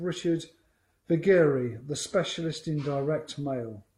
Richard Viguerie, the specialist in direct mail.